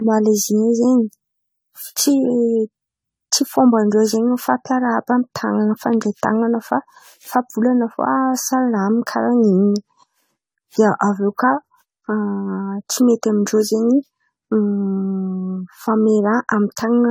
Malezia in̈y zen̈y. Tsy tsy fomban-drô zen̈y, mifampiaraba am-tan̈ana, fandray tan̈ana fa, fampivolan̈a fo, à salama karàn'in̈y. De aviô kà tsy mety am-drozen̈y mifan̈omia raha am-tan̈ana